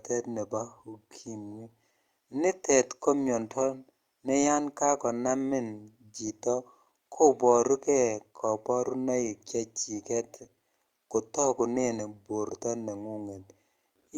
notet nebo ukimwi nitet ko Miondoo ne yan kakonamin chito koborukei kaborunoik chechiket kotogunen borto nengung